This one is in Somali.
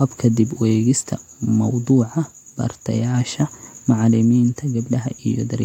Habka dib u eegista mawduuca, bartayaasha, macalimiinta gabdhaha iyo